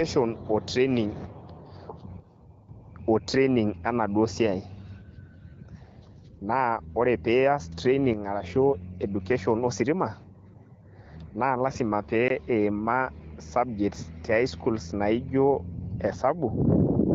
education o training enaduoo siai, naa ore pe ias training arashu education ositima, naa lasima pee iyiima subjects te highschool naijo esabu,